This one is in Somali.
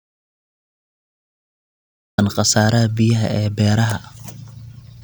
khasaaraha biyaha ee beeraha.